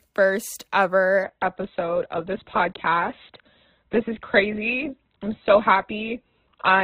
first ever episode of this podcast. This is crazy. I'm so happy. I'm